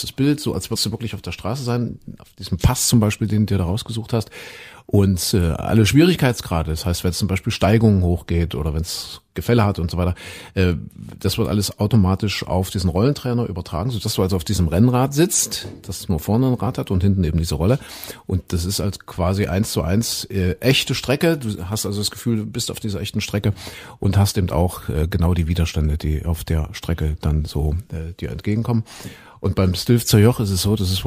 Bild, so als würdest du wirklich auf der Straße sein, auf diesem Pass zum Beispiel, den du dir da rausgesucht hast. Und äh, alle Schwierigkeitsgrade, das heißt, wenn es zum Beispiel Steigungen hochgeht oder wenn es Gefälle hat und so weiter, äh, das wird alles automatisch auf diesen Rollentrainer übertragen, sodass du also auf diesem Rennrad sitzt, das nur vorne ein Rad hat und hinten eben diese Rolle. Und das ist als halt quasi eins zu eins äh, echte Strecke. Du hast also das Gefühl, du bist auf dieser echten Strecke und hast eben auch äh, genau die Widerstände, die auf der Strecke dann so äh, dir entgegenkommen. Und beim Stilfzer Joch ist es so, das ist